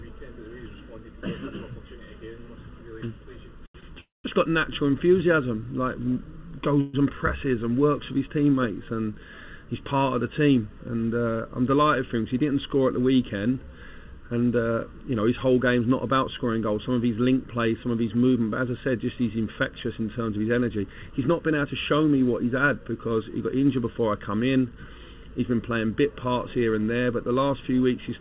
weekend, responded to opportunity again Just got natural enthusiasm, like goes and presses and works with his teammates, and he's part of the team. And uh, I'm delighted for him because he didn't score at the weekend. And uh, you know his whole game's not about scoring goals. Some of his link play, some of his movement, but as I said, just he's infectious in terms of his energy. He's not been able to show me what he's had because he got injured before I come in. He's been playing bit parts here and there, but the last few weeks he